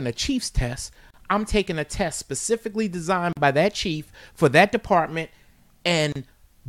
a chief's test, I'm taking a test specifically designed by that chief for that department, and